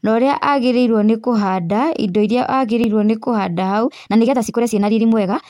na ũrĩa agĩrĩirwo nĩ kũhanda indo irĩa agĩrĩgwo nĩ kũhanda hau, na nĩgetha cikũre ciĩ na riri mwega